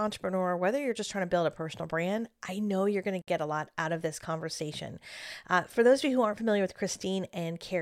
entrepreneur, whether you're just trying to build a personal brand, I know you're going to get a lot out of this conversation. Uh, for those of you who aren't familiar with Christine and Carrie,